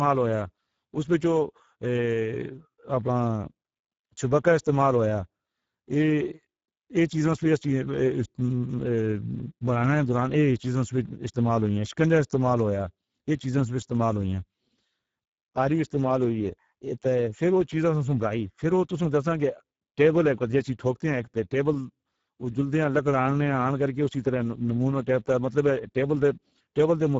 ہویا۔ اوس وچ جو اے اپنا-اپنا چُبکا استعمال ہویا ایہ ایہ چیزوں سے بنان دے دوران چیزوں دے استعمال ہوئے۔ شکنجہ استعمال ہویا۔ ایہ چیزوں دے استعمال ہوئے۔ آری استعمال ہوئی ہے۔ پھر او چیز اساں سنبائی، پھر تساں دیکھن دے ٹیبل دے اوپری جیویں ٹھوکدے نیں۔ ٹیبل او جلدی لکڑ آنے آن کر کے اسی طرح نمونہ ٹیپ دا مطلب ہے۔ ٹیبل ٹیبل پے